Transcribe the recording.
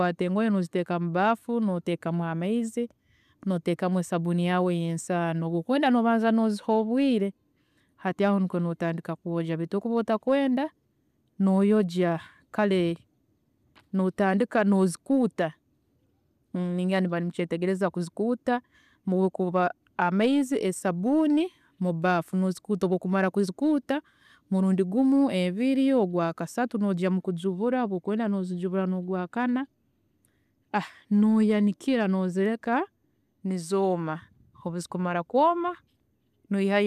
engoye noziteeka mu baafu, noteekamu amaizi noteekamu esabuuni yaawe eyensaano obu okwenda nobanza noziha obwiire, hati aho nikwe notandika kwojya. Baitu obu okuba otakwenda, noyojya, kare notandika nozikuuta, ningira nimuba nimukyetegeereza kuzikuuta, nokuba amaizi esabuuni mu baafu nozikuuta, obu okumara kuzikuuta murundi gumu, ebiri ogwakasatu nojya mukujubura obu okwenda nozijubura nogw'akana, noyanikira nozireka nizooma, obu zikumara kwooma, noyihayo